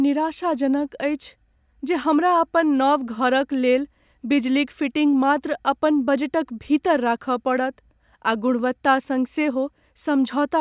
निराशाजनक अछि जे हमरा अपन नव घरक लेल बिजलीक फिटिंग मात्र अपन बजटक भीतर राखय पड़त आ गुणवत्ता सङ्ग सेहो समझौता